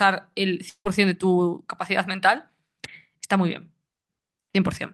usar el 100% de tu capacidad mental. Está muy bien, 100%.